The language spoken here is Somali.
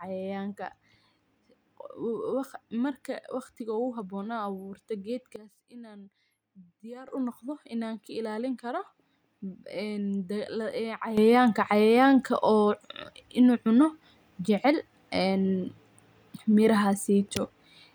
cayayanka. Marka waqtiga ugu haboon aad aburta gedkas inan diyar u noqdo inan kailalini karo inaan diyar u noqdo cayayanka. Cayayanka oo inu cuno jecel mirahaseyto